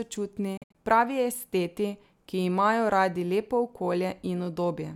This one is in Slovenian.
sočutni, pravi esteti, ki imajo radi lepo okolje in udobje.